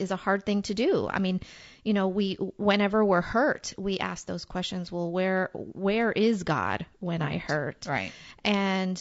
is a hard thing to do. I mean, you know, we whenever we're hurt, we ask those questions, well, where where is God when right. I hurt? Right. And